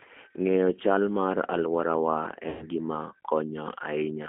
Ng'eyo chal mar alworawa gima konyo ahinya.